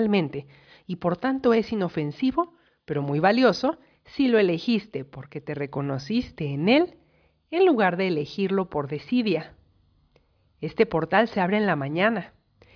y por tanto es inofensivo, pero muy valioso si lo elegiste porque te reconociste en él en lugar de elegirlo por desidia. Este portal se abre en la mañana